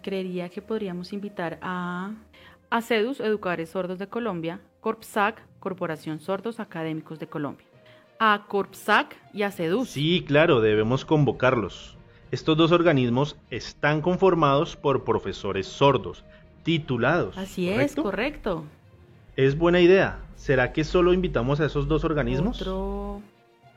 creería que podríamos invitar a, a CEDUS, Educadores Sordos de Colombia, CorpSAC, Corporación Sordos Académicos de Colombia a Corpsac y a SEDUS. Sí, claro, debemos convocarlos. Estos dos organismos están conformados por profesores sordos, titulados. Así es, correcto. Es buena idea. ¿Será que solo invitamos a esos dos organismos?